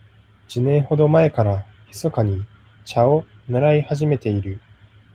一年ほど前からひそかに茶を習い始めている。